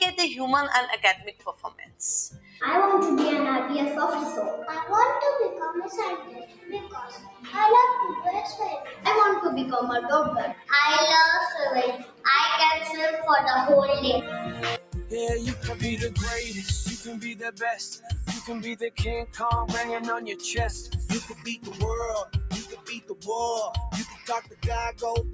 the human and academic performance. I want to be an IPS officer. I want to become a scientist because I love to do experiments. I want to become a doctor. I love swimming. I can swim for the whole day. Yeah, you can be the greatest. You can be the best. You can be the King Kong banging on your chest. You can beat the world. Talk to God, go